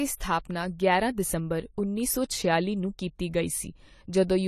ਦੀ ਸਥਾਪਨਾ ਗਿਆਰਾਂ ਦਸੰਬਰ, ਉੱਨੀ ਸੌ ਛਿਆਲ਼ੀ ਨੂੰ ਕੀਤੀ ਗਈ ਸੀ ਜਦੋਂ